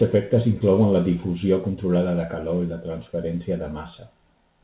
efectes inclouen la difusió controlada de calor i la transferència de massa.